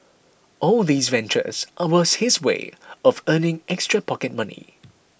all these ventures are was his way of earning extra pocket money